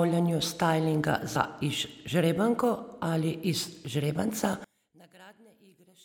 stajlinga za izžrebanko ali izžrebanca nagradne igre